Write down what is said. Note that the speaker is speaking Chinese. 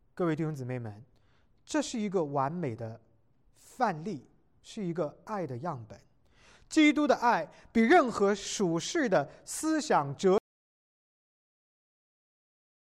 各位弟兄姊妹们，这是一个完美的范例，是一个爱的样本。基督的爱比任何属世的思想、哲